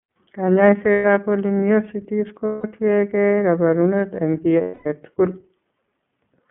Kaany'ayseetap polymyositis ko tiyekeey kaabarunet eng' chi tugul.